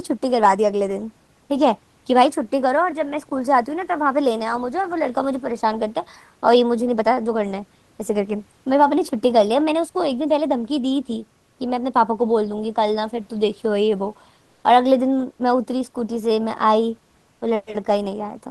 छुट्टी करवा दी अगले दिन ठीक है कि भाई छुट्टी करो और जब मैं स्कूल से आती हूँ ना तब वहां पे लेने आओ मुझे और वो लड़का मुझे परेशान करता है और ये मुझे नहीं पता जो करना है ऐसे करके मेरे पापा ने छुट्टी कर लिया मैंने उसको एक दिन पहले धमकी दी थी कि मैं अपने पापा को बोल दूंगी कल ना फिर तू देखियो ये वो और अगले दिन मैं उतरी स्कूटी से मैं आई वो लड़का ही नहीं आया